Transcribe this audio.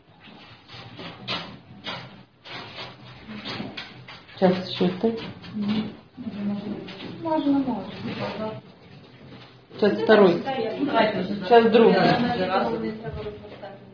Сейчас еще ты. Можно, можно. Сейчас второй. Сейчас друг. Да.